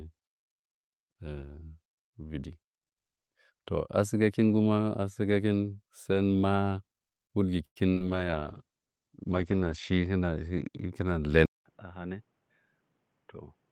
vidi ta asɚ kɚ gɚin sɚn ma hudgɨkin maya akima shi kina lɚnɚ a hanɚ to